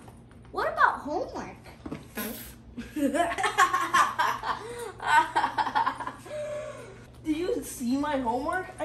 What about homework? Do you see my homework? I